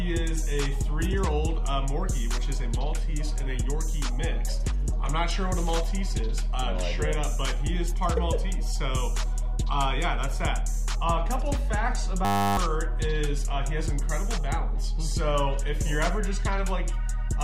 He is a three-year-old uh, Morkie, which is a Maltese and a Yorkie mix. I'm not sure what a Maltese is, uh, straight up, but he is part Maltese. So, uh, yeah, that's that. Uh, a couple facts about Burr is uh, he has incredible balance. So if you're ever just kind of like